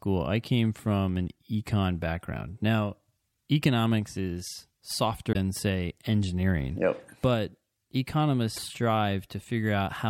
school, I came from an econ background. Now, economics is softer than, say, engineering. Yep. But economists strive to figure out how